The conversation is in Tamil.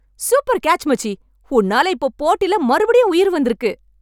சூப்பர் கேச், மச்சி. உன்னால இப்போ போட்டில மறுபடியும் உயிர் வந்திருக்கு!